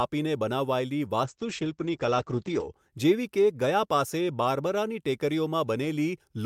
કાપીને બનાવાયેલી વાસ્તુશિલ્પની કલાકૃતિઓ જેવી કે ગયા પાસે બારબરાની ટેકરીઓમાં બનેલી